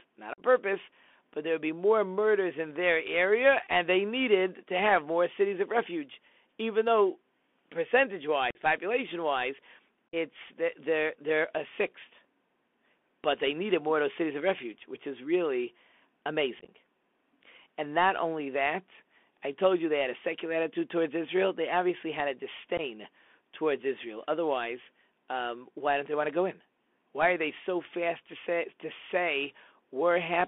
not purpose, but there would be more murders in their area, and they needed to have more cities of refuge, even though percentage wise, population wise, it's they're they're a sixth, but they needed more of those cities of refuge, which is really amazing. And not only that, I told you they had a secular attitude towards Israel. They obviously had a disdain towards Israel. Otherwise, um, why don't they want to go in? Why are they so fast to say, to say we're happy